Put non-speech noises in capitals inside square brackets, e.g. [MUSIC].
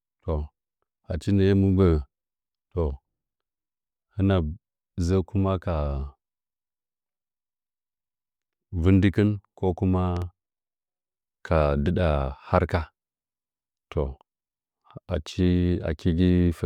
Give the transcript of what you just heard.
to a chi nə'ə mɨ gbə'ə toh hinə dzə'ə kuma [HESITATION] ka vɨdɨkɨn kokuma ka dɨɗa harka toh achi gi